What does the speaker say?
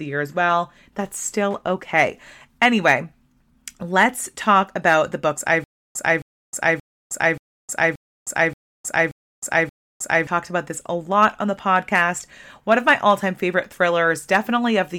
the year as well. That's still okay. Anyway, let's talk about the books I've talked about this a lot on the podcast. One of my all time favorite thrillers, definitely of the